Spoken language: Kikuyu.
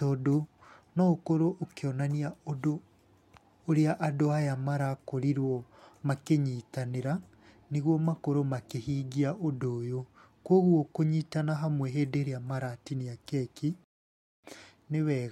tondũ no ũkorwo ũkĩonania ũndũ ũrĩa andũ aya marakorirwo makĩnyitanĩra nĩguo makorwo makĩhinngia ũndũ ũyũ. Koguo kũnyitana hamwe hĩndĩ ĩrĩa maratinia keki nĩ wega